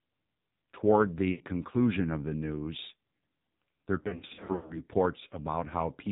Toward the conclusion of the news, there had been several reports about how